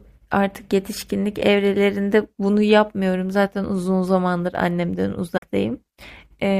artık yetişkinlik evrelerinde bunu yapmıyorum. Zaten uzun zamandır annemden uzaktayım. Eee,